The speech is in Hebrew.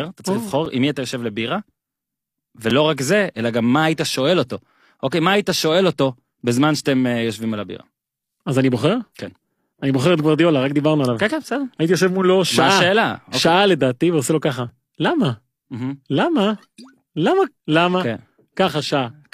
אתה צריך לבחור עם מי אתה יושב לבירה, ולא רק זה, אלא גם מה היית שואל אותו. אוקיי, מה היית שואל אותו בזמן שאתם יושבים על הבירה? אז אני בוחר? כן. אני בוחר את גוורדיולה, רק דיברנו עליו. כן, כן, בסדר. הייתי יושב מולו שעה. מה השאלה? אוקיי. שעה לדעתי, ועושה לו ככה. למה? למה? למה? למה? כן. ככה, שעה.